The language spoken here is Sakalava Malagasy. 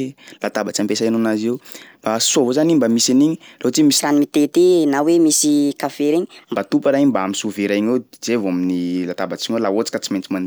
latabatsy ampiasainao anazy eo, soa avao zany igny mba misy an'igny laha ohatry hoe misy rano mitete na hoe misy kafe regny mba atopa raha igny mba amin'ny sous vera igny ao de zay vao amin'ny latabatsinao laha ohatsy ka tsy maintsy